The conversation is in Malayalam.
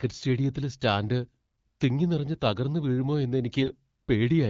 സ്റ്റേഡിയത്തിലെ സ്റ്റാൻഡ് തിങ്ങി നിറഞ്ഞ് തകർന്നു വീഴുമോ എന്നെനിക്ക് പേടിയായി.